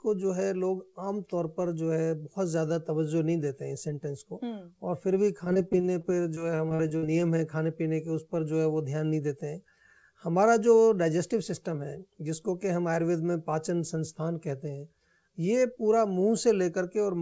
जो है लोग आम तौर पर जो है बहुत ज़्यादा तवज्जो नहीं देते हैं इस सेंटेंस को हम्म। और फिर भी खाने पीने पर जो है हमारे जो नियम है खाने पीने के उस पर जो है वो ध्यान नहीं देते हैं हमारा जो डाइजेस्टिव सिस्टम है जिसको कि हम आयुर्वेद में पाचन संस्थान कहते हैं ये पूरा मुंह से लेकर के और